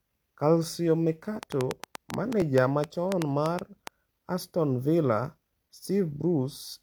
(Calciomercato) Maneja machon mar Aston Villa, Steve Bruce,